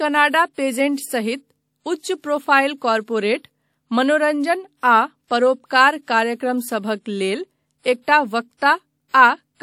Canada pageant सहित उच्च profile corporate, मनोरञ्जन आ परोपकार कार्यक्रमसभक लेल एकटा वक्ता आ